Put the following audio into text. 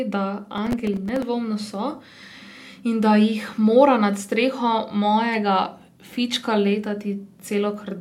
da angeli nedvomno so in da jih mora nad streho mojega fička letati celo